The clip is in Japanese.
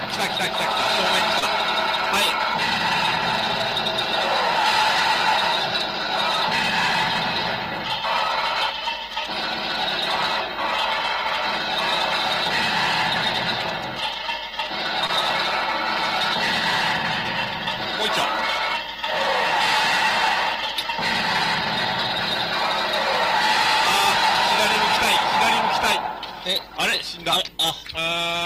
来た来た来たえあれ死んだああ